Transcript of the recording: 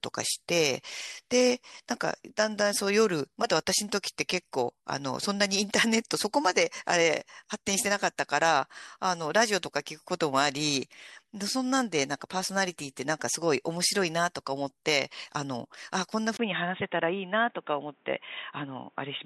とかして、で、なんか、だんだんそう夜、まだ私の時って結構、あの、そんなにインターネット、そこまで、あれ、発展してなかったから、あの、ラジオとか聞くこともあり、でそんなんで、なんかパーソナリティってなんかすごい面白いなとか思って、あの、あ、こんな風に話せたらいいなとか思って、あの、あれし